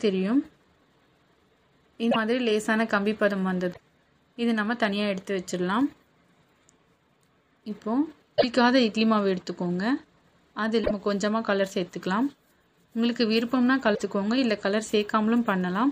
தெரியும் இந்த மாதிரி லேசான கம்பி பதம் வந்ததும் இது நம்ம தனியாக எடுத்து வச்சிடலாம் இப்போது புளிக்காத இட்லி மாவு எடுத்துக்கோங்க அதில் நம்ம கொஞ்சமாக கலர் சேர்த்துக்கலாம் உங்களுக்கு விருப்பம்னா கலர் சேர்த்துக்கோங்க இல்லை கலர் சேர்க்காமலும் பண்ணலாம்